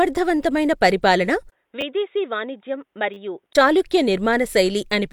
సమర్థవంతమైన పరిపాలన, విదేశీ వాణిజ్యం మరియు చాళుక్య నిర్మాణశైలి అని